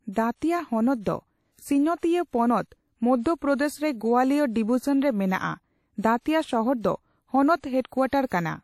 ᱫᱟᱛᱤᱭᱟ ᱦᱚᱱᱚᱛ ᱫᱚ ᱥᱤᱧᱚᱛᱤᱭᱟᱹ ᱯᱚᱱᱚᱛ ᱢᱚᱫᱷᱭᱚ ᱯᱨᱚᱫᱮᱥ ᱨᱮ ᱜᱣᱟᱞᱤᱭᱚᱨ ᱰᱤᱵᱤᱡᱚᱱ ᱨᱮ ᱢᱮᱱᱟᱜᱼᱟ ᱾ ᱫᱟᱛᱤᱭᱟ ᱥᱚᱦᱚᱨ ᱫᱚ ᱦᱚᱱᱚᱛ ᱦᱮᱰᱠᱩᱣᱟᱴᱚᱨ ᱠᱟᱱᱟ ᱾